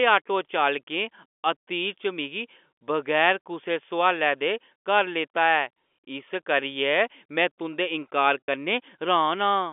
Auto चालकें अतीत च मिगी बगैर कुसै सुआलै दे घर लेता ऐ, इस करियै में तुंʼदे इन्कार कन्नै र्‌हान आं!